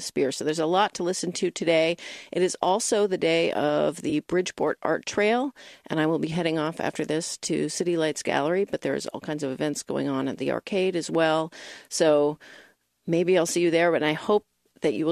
Spear. So there's a lot to listen to today. It is also the day of the Bridgeport Art Trail, and I will be heading off after this to City Lights Gallery. But there's all kinds of events going on at the arcade as well. So maybe I'll see you there, but I hope that you will